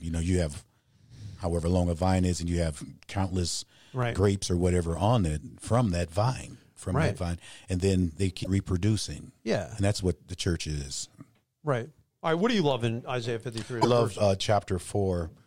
You know, you have however long a vine is and you have countless right. grapes or whatever on it from that vine from right. that vine, and then they keep reproducing. Yeah, and that's what the church is. Right. All right. What do you love in Isaiah fifty three? love uh, chapter four.